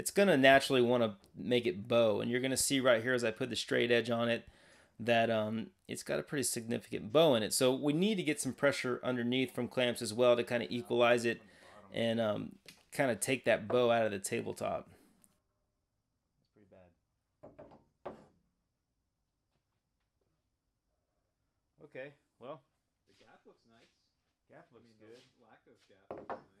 It's going to naturally want to make it bow. And you're going to see right here as I put the straight edge on it that um, it's got a pretty significant bow in it. So we need to get some pressure underneath from clamps as well to kind of equalize it and um, kind of take that bow out of the tabletop. Okay. Well. The gap looks nice. Gap looks I mean, good. lack of gap looks nice.